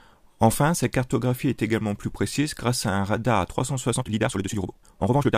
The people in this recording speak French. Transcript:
Enfin, sa cartographie est également plus précise grâce à un radar à 360 LIDAR sur le dessus du robot. En revanche, le tarif